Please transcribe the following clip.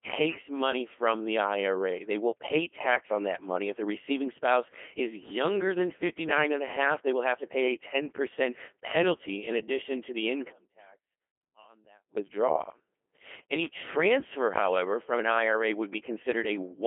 takes money from the IRA, they will pay tax on that money. If the receiving spouse is younger than 59 and a half, they will have to pay a 10% penalty in addition to the income tax on that withdrawal. Any transfer, however, from an IRA would be considered a one